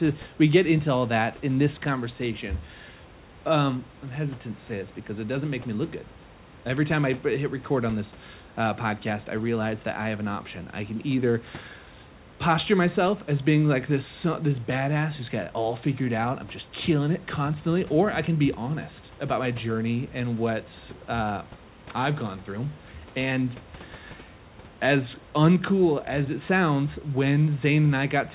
we get into all that in this conversation. Um, I'm hesitant to say this because it doesn't make me look good. Every time I hit record on this uh, podcast, I realize that I have an option. I can either posture myself as being like this this badass who's got it all figured out. I'm just killing it constantly, or I can be honest about my journey and what uh, I've gone through, and as uncool as it sounds, when Zane and I got